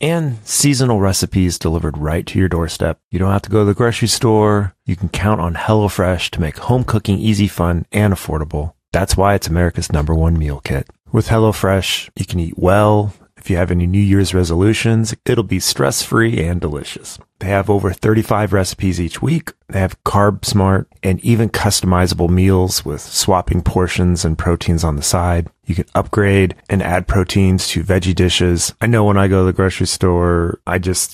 and seasonal recipes delivered right to your doorstep. You don't have to go to the grocery store. You can count on HelloFresh to make home cooking easy, fun, and affordable. That's why it's America's number one meal kit. With HelloFresh, you can eat well. If you have any New Year's resolutions, it'll be stress free and delicious. They have over 35 recipes each week. They have carb smart and even customizable meals with swapping portions and proteins on the side. You can upgrade and add proteins to veggie dishes. I know when I go to the grocery store, I just